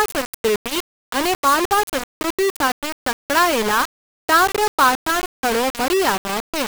સંસ્કૃતિ અને માલવા સંસ્કૃતિ સાથે સંકળાયેલા તામ્રપાષાણ સ્થળો મળી આવ્યા છે.